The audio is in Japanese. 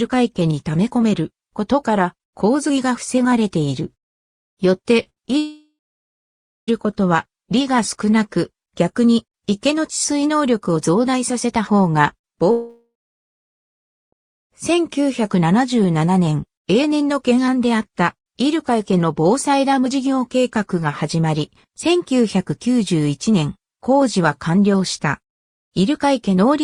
ルカ池に溜め込めることから洪水が防がれている。よってイることは、利が少なく、逆に、池の治水能力を増大させた方が、防1977年、永年の懸案であった、イルカ池の防災ダム事業計画が始まり、1991年、工事は完了した。イルカ池農